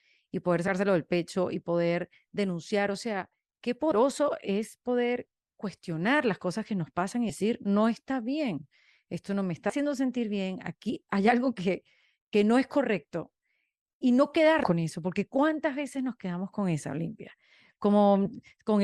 y poder sacárselo del pecho y poder denunciar. O sea, qué poderoso es poder cuestionar las cosas que nos pasan y decir, no está bien, esto no me está haciendo sentir bien, aquí hay algo que, que no es correcto. Y no quedarnos con eso, porque cuántas veces nos quedamos con esa Olimpia, como mm, con